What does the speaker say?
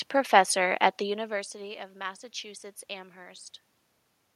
professor at the University of Massachusetts Amherst.